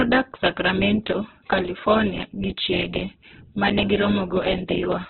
odak Sacramento, California, gi chiege, ma ne giromogo e Dhiwa.